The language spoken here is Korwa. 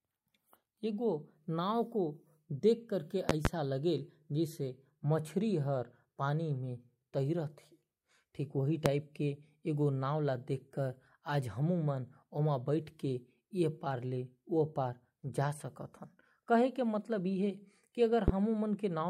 नव ल देख के लगेल की मछली हर पानी में तैरत है। ठीक वही टाइप कर नव में बैठ कर ये पार ले ओ पार जा सकत ही और आ सकत ही। नव बहुत ही बढ़िया साधन